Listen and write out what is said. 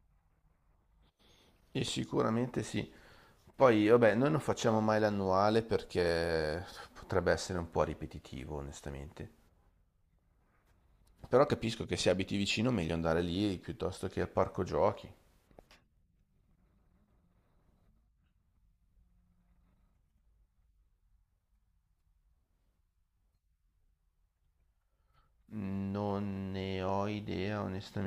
E sicuramente sì. Poi, vabbè, noi non facciamo mai l'annuale perché potrebbe essere un po' ripetitivo, onestamente. Però capisco che se abiti vicino, meglio andare lì piuttosto che al parco giochi. Non ne ho idea, onestamente.